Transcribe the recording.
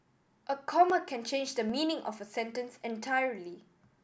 a comma can change the meaning of a sentence entirely